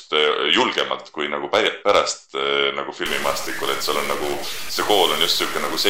julgemalt kui nagu pärast nagu filmimaastikul, et seal on nagu see kool on just niisugune nagu